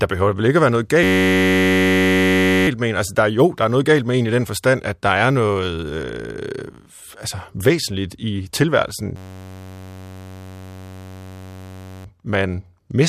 der behøver vel ikke at være noget galt med en. Altså, der er jo, der er noget galt med en i den forstand, at der er noget øh, altså, væsentligt i tilværelsen, man